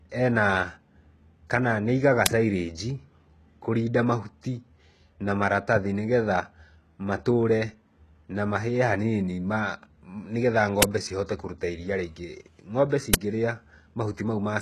ena, kana nĩ aigaga silage, kũrinda mahuti na maratathi nĩgetha matũre na mahĩe hanini, nĩgetha ng'ombe cihote kũruta iria rĩingĩ. Ng'ombe cingĩria mahuti mau ma